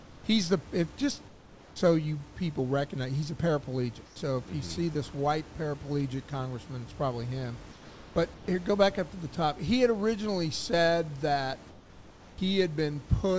He's the if just so you people recognize he's a paraplegic. So if mm-hmm. you see this white paraplegic congressman, it's probably him. But here, go back up to the top. He had originally said that he had been